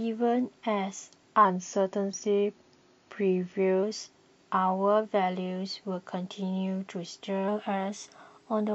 even as uncertainty prevails our values will continue to steer us on the